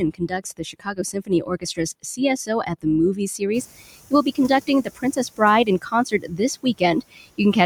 conducts the Chicago Symphony Orchestra's CSO at the Movie series. He will be conducting The Princess Bride in concert this weekend. You can catch